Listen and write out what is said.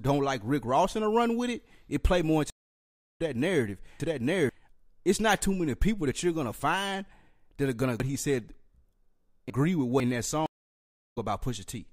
don't like Rick Ross in a run with it. It play more into that narrative. It's not too many people that you're gonna find that are gonna agree with what he said in that song about Pusha T.